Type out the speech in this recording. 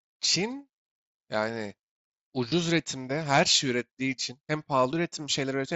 Çin yani ucuz üretimde her şey ürettiği için hem pahalı üretim şeyler üretiyor